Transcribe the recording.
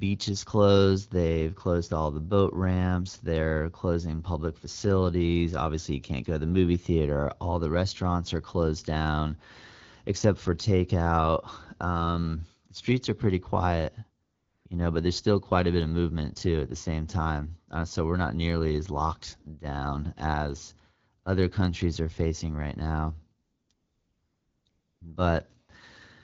beaches closed. They've closed all the boat ramps. They're closing public facilities. Obviously, you can't go to the movie theater. All the restaurants are closed down except for takeout. Um, the streets are pretty quiet, you know, but there's still quite a bit of movement too at the same time. Uh, so we're not nearly as locked down as other countries are facing right now. But